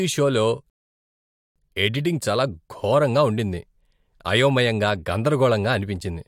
షోలో ఎడిటింగ్ చాలా ఘోరంగా ఉండింది. అయోమయంగా, గందరగోళంగా అనిపించింది.